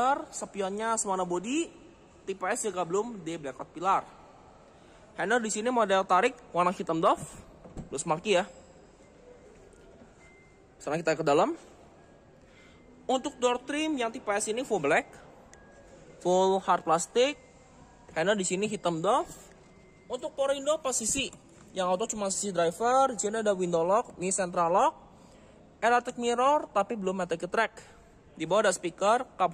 sepionnya semuanya body tipe S juga belum di blackout pilar handle di sini model tarik warna hitam doff plus marki ya sekarang kita ke dalam untuk door trim yang tipe S ini full black full hard plastik karena di sini hitam doff untuk power window posisi yang auto cuma sisi driver di sini ada window lock ini central lock electric mirror tapi belum matic track di bawah ada speaker cup